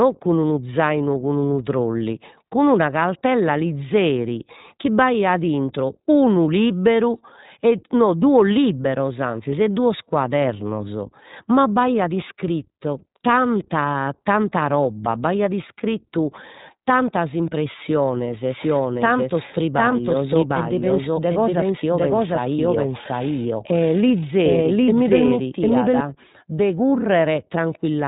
non cun d'unu zainu, cun d'unu trolley, cund'una caltella lizeri chi b'aiat intro unu libberu e no duos libberos anzis e duos cuadernos, ma b'aiat iscrittu tanta tanta robba, b'aiat iscrittu tantas impressiones, tantos tribaglios e de e de cosas chi eo pensaio e lizeri e mi permittiat de currer tranquillamente